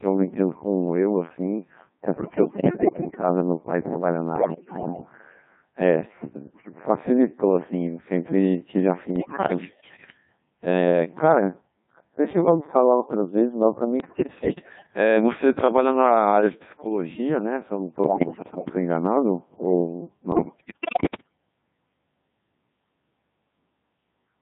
que eu me entendo como eu, assim. Até porque eu tenho exemplo em casa, meu pai trabalha na área, então facilitou, assim. Eu sempre tive afinidade. É, cara, você chegou a me falar outras vezes, mas eu também esqueci. É, você trabalha na área de psicologia, né? Se eu não tô, se eu não tô enganado, ou não?